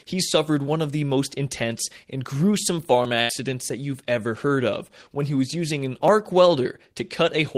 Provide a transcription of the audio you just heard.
he suffered one of the most intense and gruesome farm accidents that you've ever heard of when he was using an arc welder to cut a